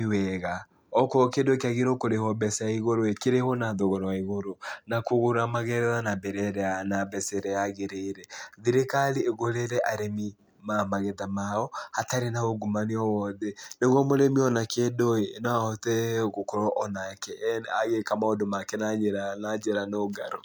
wega. Okorwo kĩndũ kĩagĩrĩirwo kũrĩha mbeca igũrũ kĩrĩhwo na thogora wa igũrũ. Na kũgũra magetha na njĩra na mbeca ĩrĩa yagĩrĩire. Thirikari ĩgũrĩre arĩmi magetha mao, hatarĩ na ungumania o wothe. Nĩguo o mũrĩmi ona kĩndũ ĩĩ, no ahote gũkorwo onake agĩka maũndũ make na njĩra na njĩra nũngaru.